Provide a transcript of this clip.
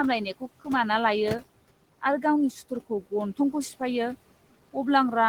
सामलायनायखौ खोमाना लायो आरो गावनि सुथुरनि गन्थंखौ सिफायो, अब्ला आं